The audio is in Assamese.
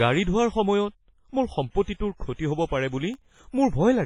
গাড়ী ধোৱাৰ সময়ত মোৰ সম্পত্তিটোৰ ক্ষতি হ’ব পাৰে বুলি মোৰ ভয়